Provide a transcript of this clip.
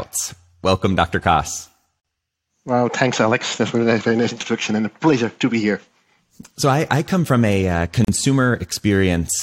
Welcome, Dr. Kas. Wow, thanks, Alex. That's a very nice introduction and a pleasure to be here. So I, I, come from a uh, consumer experience